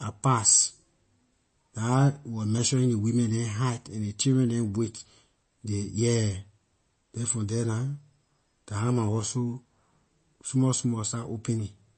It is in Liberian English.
I pass dah how we were measuring ley women dem height and ley children dem weight yeah then from there nah dah how my hustle small small starts opening